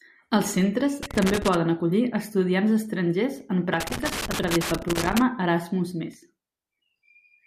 Els centres també poden acollir estudiants estrangers en pràctiques a través del programa Erasmus+.